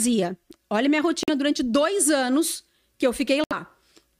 fazia? Olha minha rotina durante dois anos que eu fiquei lá